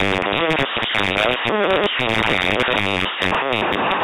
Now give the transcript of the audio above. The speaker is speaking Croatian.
u 2023. koju otvaramo gostovanjem kuma